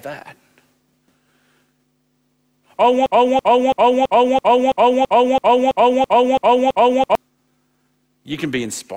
that. I want You can be inspired